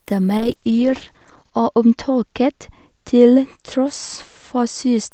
meg yr og omtåket til tross for